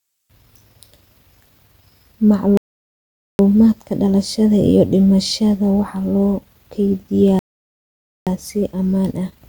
Macluumaadka dhalashada iyo dhimashada waxaa loo kaydiyaa si ammaan ah.